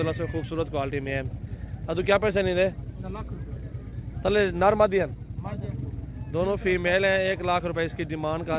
سے خوبصورت کوالٹی میں ہے ادو کیا پیسے نہیں دے تلے مادین دونوں فیمیل ہیں ایک لاکھ روپے اس کی ڈیمانڈ کر